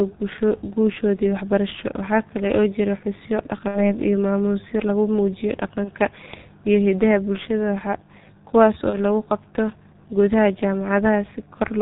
guushoodii waxbarasho. Waxaa kale oo jira xusyo dhaqameed iyo maamuusyo lagu muujiyo dhaqanka iyo hiddaha bulshada kuwaas oo lagu qabto gudaha jaamacadaha si kor